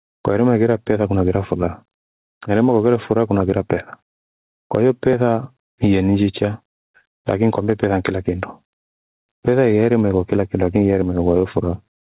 Kwahirima ighira petha kunaghera furaha kwahirima hughire furaha kunaghira petha. Kwahiyo petha iyee ni njicha lakini nikwambie petha ni kila kindu. Petha ihere mephokila kindo lakini ighere muhegwa he furaha.